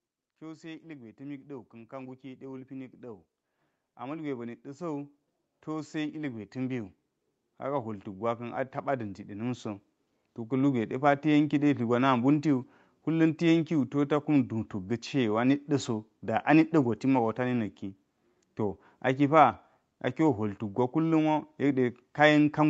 kiwo ge ilgwe ta̱ mik ɗa̱wu ka̱n ka nguki de wulpi nikda̱wu, a mal gwe ba̱ nidda̱ so to se ilgwe ta̱ mbiwu. Kaga hwol kuk gwaka̱n a taba da̱nti ɗena̱m so. Tu kalugwe de ta̱ yen kide tligwa na mbuntiwu, kullu ta̱ yen kiwu to ta kum duu tuk ga̱ cewa nidɗa̱ so da anidɗa̱go timaho tani na̱k ki. Akipa kiwo hwol tuk gwa kul lum wo yek ɗe ka yen kangwa